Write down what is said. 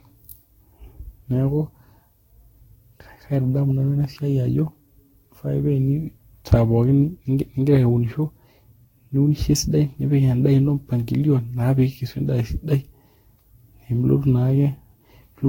neeku kaitadamu nanu ena siai ajo leifaa isai pookin negira aunisho niunisho esidai nipik edaa ino mpangilio naa pee ikesu edaa sidai nemilo naakee